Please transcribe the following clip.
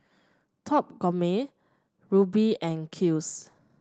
Top Gourmet Rubi and Kiehl's